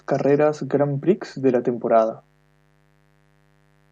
carreras Grand prix de la temporada.